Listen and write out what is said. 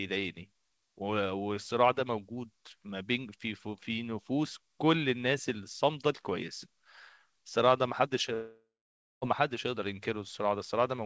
يضايقني و- والصراع ده موجود ما بين في في في نفوس كل الناس الصامده الكويسه الصراع ده محدش محدش يقدر ينكره الصراع ده الصراع ده